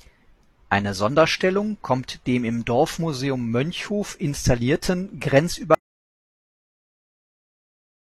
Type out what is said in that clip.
Eine Sonderstellung kommt dem im Dorfmuseum Mönchhof installierten Grenzübergang